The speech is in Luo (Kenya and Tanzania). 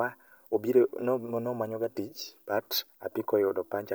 ma nomanyo ga tich but apiko ayudo puncture